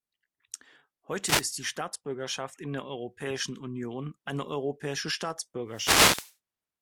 Heute ist die Staatsbürgerschaft in der Europäischen Union eine europäische Staatsbürgerschaft.